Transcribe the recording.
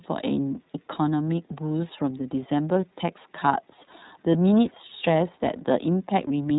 for an economic boost from the December tax cuts the minutes stressed that the impact remains